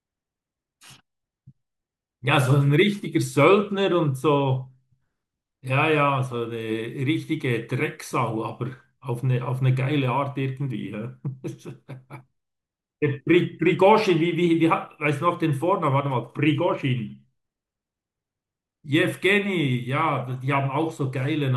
Ja, so ein richtiger Söldner und so. Ja, ja, so eine richtige Drecksau, aber auf eine, auf eine geile Art irgendwie. Ja. Der Pri Prigozhin, wie, wie, wie hat, weiß noch den Vornamen, warte mal, Prigozhin. Jewgeni, ja, die haben auch so geile